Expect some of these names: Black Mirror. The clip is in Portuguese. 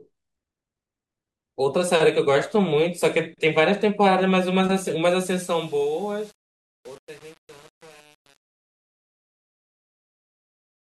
Outra série que eu gosto muito, só que tem várias temporadas, mas umas assim, umas assim são boas, outras nem tanto, é Black Mirror. Eles lançaram uma última temporada